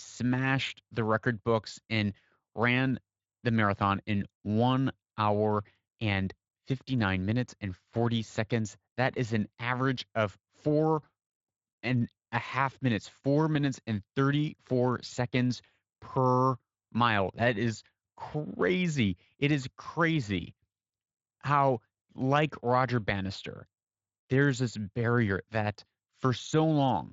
smashed the record books, and ran the marathon in one hour and 59 minutes and 40 seconds. That is an average of four and a half minutes, four minutes and 34 seconds per mile. That is crazy. It is crazy how, like Roger Bannister, there's this barrier that for so long